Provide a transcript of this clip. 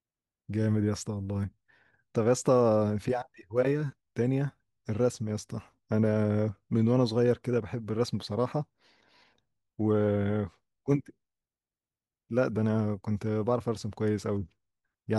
جامد يا اسطى والله طب يا اسطى في عندي هواية تانية الرسم يا اسطى انا من وانا صغير كده بحب الرسم بصراحة وكنت لا ده انا كنت بعرف ارسم كويس قوي يعني